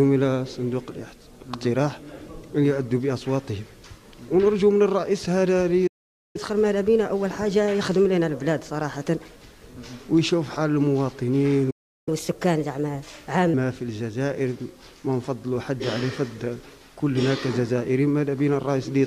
إلى صندوق الاقتراح ليؤدوا بأصواتهم ونرجو من الرئيس هذا اللي يدخل مال بينا أول حاجة يخدم لنا البلاد صراحة ويشوف حال المواطنين والسكان زعما عامة في الجزائر ما نفضلوا حد على فد كلنا كجزائريين ماذا بينا الرئيس اللي